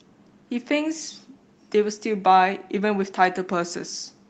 he thinks they will still buy even with tighter purses